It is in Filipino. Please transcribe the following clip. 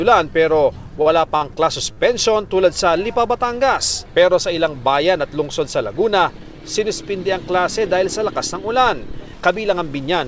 inulan pero wala pang class suspension tulad sa Lipa, Batangas. Pero sa ilang bayan at lungsod sa Laguna, sinuspindi ang klase dahil sa lakas ng ulan. Kabilang ang binyan